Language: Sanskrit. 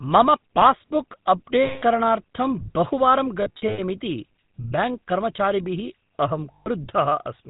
मम पास्बुक् अप्डेट्करणार्थं बहुवारं गच्छेयमिति ब्याङ्क्कर्मचारिभिः अहं क्रुद्धः अस्मि।